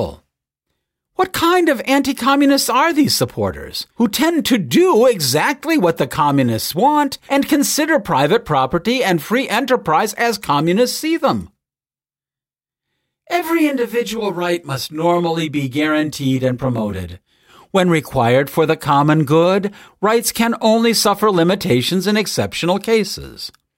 What kind of anti communists are these supporters, who tend to do exactly what the communists want and consider private property and free enterprise as communists see them? Every individual right must normally be guaranteed and promoted. When required for the common good, rights can only suffer limitations in exceptional cases.